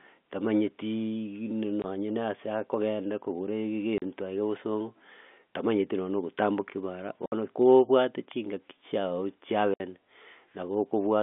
tamanyetiiiii igini nonye na ase akogenda kogora egegento aiga bosongo, tamanyeti noone ogotamboka ebara, bono kobwate chingaki chiago chia bene, nabo okobwata